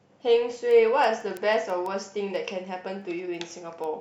heng suay what is the best or worst thing that can happen to you in Singapore